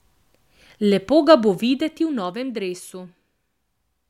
Lepo ga bo videti v novem dresu.